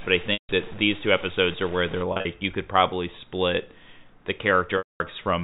but I think that these two episodes are where they're like you could probably split the character arcs from